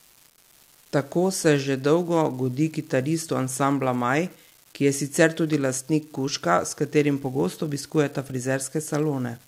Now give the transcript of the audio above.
Tako se že dolgo godi kitaristu ansambla Maj, ki je sicer tudi lastnik kužka, s katerim pogosto obiskujeta frizerske salone.